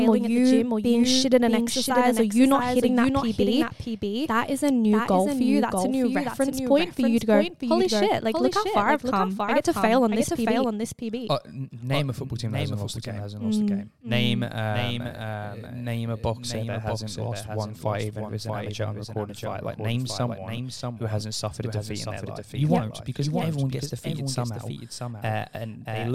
failing at the gym or you being shit in an exercise or you not hitting that PB, that is a new goal for you. That's a new reference point for you to go, holy shit, like look how far I've come. I get to fail on this PB uh, name a football team that hasn't lost a game. Mm. Name um, uh, uh, name a boxer that hasn't lost one fight, even if it's an amateur unrecorded fight. Like name someone who hasn't suffered a defeat in their life. You yep. won't because everyone gets defeated somehow, uh,